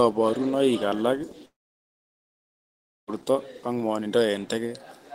kabarunoik alak borto ak ngwanindo ab teget.